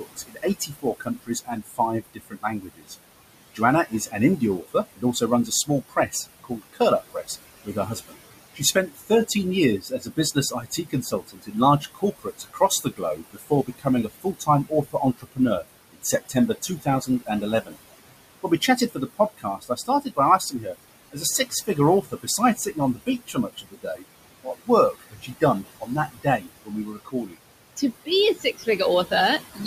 books in 84 countries and five different languages. Joanna is an indie author and also runs a small press called Curl Up Press with her husband. She spent 13 years as a business IT consultant in large corporates across the globe before becoming a full-time author entrepreneur in September 2011. When we chatted for the podcast, I started by asking her, as a six-figure author, besides sitting on the beach for much of the day, what work had she done on that day when we were recording? to be a six figure author,